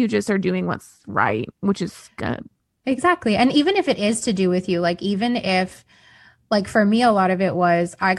you just are doing what's right, which is good. Exactly. And even if it is to do with you, like even if like for me a lot of it was I